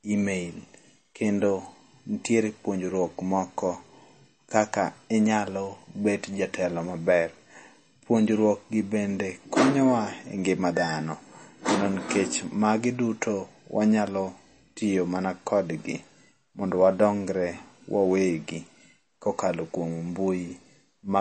email. Kendo nitiere puonjruok moko kaka inyalo bet jatelo maber. Puonjruok gi bende konyowa e ngima dhano to nikech magi duto wanyalo tiyo mana kodgi mondo wadongre wawegi kokalo kuom mbui